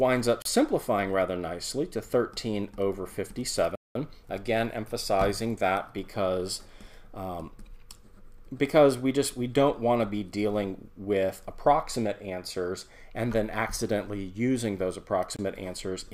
winds up simplifying rather nicely to 13 over 57. Again, emphasizing that because um, because we just we don't want to be dealing with approximate answers and then accidentally using those approximate answers